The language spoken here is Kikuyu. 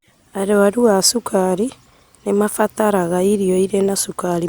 Arwaru a cukaru nĩmarabatara irio irĩ na cukari